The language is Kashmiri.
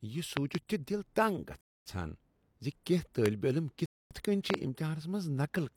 یہ سونٛچتھ چھ دل تنٛگ گژھان ز کٮ۪نٛہہ طٲلبہ علم کتھہٕ کٕنۍ چھ امتحانس منٛز نقل